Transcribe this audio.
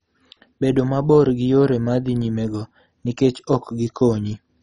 Bed mabor gi yore ma dhi nyimego, nikop ok gikonyi.